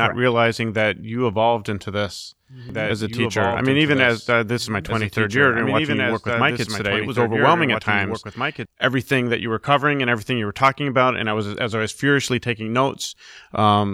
Correct. realizing that you evolved into this mm-hmm. as a teacher. I mean, even as uh, this is my 23rd year and watching you work with my kids today, it was overwhelming at times. Everything that you were covering and everything you were talking about, and I was as I was furiously taking notes, um,